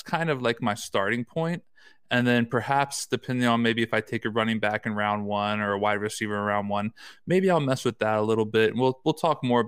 kind of like my starting point. And then perhaps depending on maybe if I take a running back in round one or a wide receiver in round one, maybe I'll mess with that a little bit. And we'll we'll talk more